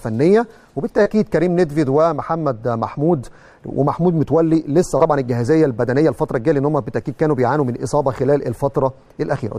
فنيه وبالتاكيد كريم ندفيد ومحمد محمود ومحمود متولي لسه طبعا الجاهزيه البدنيه الفتره الجايه لان هم بالتاكيد كانوا بيعانوا من اصابه خلال الفتره الاخيره